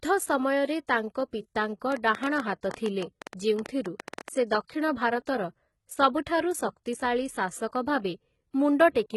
ସମୟରେ ତାଙ୍କ ପିତାଙ୍କ ଡାହାଣ ହାତ ଥିଲେ ଯେଉଁଥିରୁ ସେ ଦକ୍ଷିଣ ଭାରତର ସବୁଠାରୁ ଶକ୍ତିଶାଳୀ ଶାସକ ଭାବେ ମୁଣ୍ଡ ଟେକି